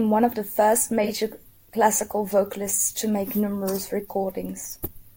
one of the first major classical vocalists to make numerous recordings.